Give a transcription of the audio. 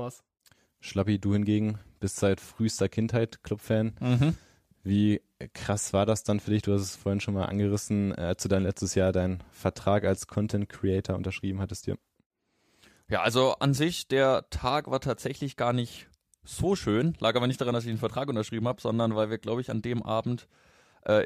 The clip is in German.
Übermaß. Schlappi, du hingegen bist seit frühester Kindheit Clubfan. Mhm. Wie krass war das dann für dich? Du hast es vorhin schon mal angerissen, äh, als du dein letztes Jahr deinen Vertrag als Content Creator unterschrieben hattest dir. Ja, also an sich, der Tag war tatsächlich gar nicht so schön. Lag aber nicht daran, dass ich einen Vertrag unterschrieben habe, sondern weil wir, glaube ich, an dem Abend äh,